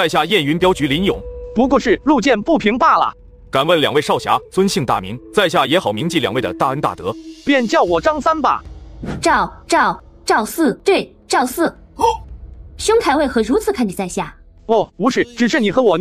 下燕云镖局林勇，不过是路见不平罢了。敢问两位少侠尊姓大名，在下也好铭记两位的大恩大德，便叫我张三吧。赵赵赵四，对，赵四。兄台为何如此看着在下？哦，不是，只是你和我